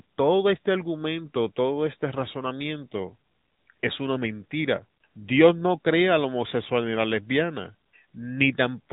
todo este argumento, todo este razonamiento es una mentira. Dios no crea al homosexual ni a la lesbiana, ni tampoco